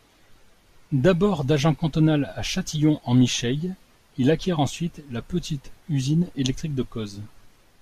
D'abord d'agent cantonal à Châtillon-en-Michaille, il acquiert ensuite la petite usine électrique de Coz.